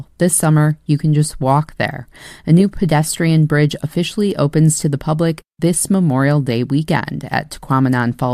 This summer, you can just walk there. A new pedestrian bridge officially opens to the public this Memorial Day weekend at Tahquamenon Falls